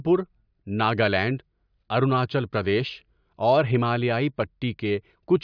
پور، ناگالینڈ، اروناچل پردیش، اور ہمالیائی پٹی کے کچھ